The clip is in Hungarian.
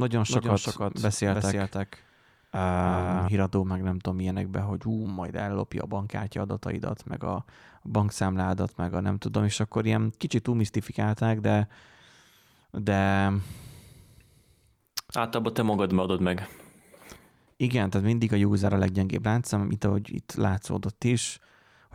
nagyon sokat beszéltek um, híradó, meg nem tudom ilyenekbe, hogy ú, majd ellopja a bankkártya adataidat, meg a bankszámládat, meg a nem tudom, és akkor ilyen kicsit túlmisztifikálták, de de... Hát abba te magad adod meg. Igen, tehát mindig a user a leggyengébb láncem, mint ahogy itt látszódott is,